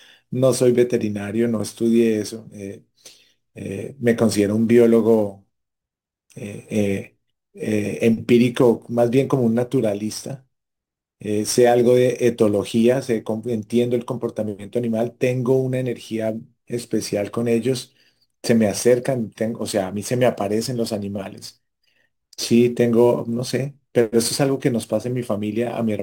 no soy veterinario, no estudié eso. eh, eh, me considero un biólogo eh, eh, eh, empírico, más bien como un naturalista. eh, sé algo de etología, sé, com- entiendo el comportamiento animal, tengo una energía especial con ellos, se me acercan, ten- o sea, a mí se me aparecen los animales. Sí, tengo, no sé, pero esto es algo que nos pasa en mi familia, a mi